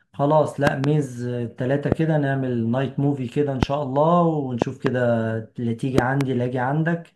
خلاص لا ميز التلاتة كده نعمل نايت موفي كده ان شاء الله ونشوف كده اللي تيجي عندي اللي اجي عندك